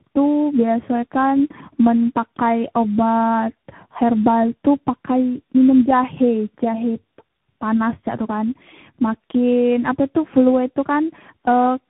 tu biaso e kan amen pakai obat herbal tu pakai minum jahe jahe panas cak tu kan maken ape e tu flue tu kan e